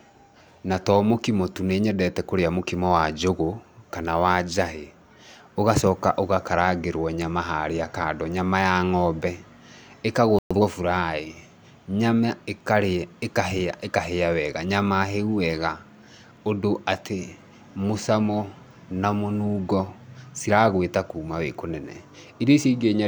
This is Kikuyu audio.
na to mũkimo tu nĩnyendete kũrĩa mũkomo wa njũgũ kana wa njahĩ. Ũgacoka ũgakarangĩrwo nyama harĩa kando nyama ya ng'ombe ĩkagũthwo fry nyama ĩkahĩa wega, nyama hĩu wega. Ũndũ atĩ mũcamo na mũnungo ciragwĩta kuma wĩ kũnene. Irio icio ingĩ